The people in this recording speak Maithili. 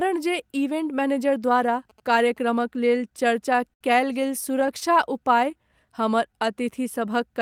कारण जे इवेंट मैनेजर द्वारा कार्यक्रमक लेल चर्चा कएल गेल सुरक्षा उपाय हमर अतिथिसभक